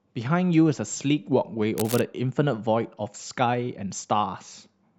behind you is a sleek walkway over the infinite void of sky and stars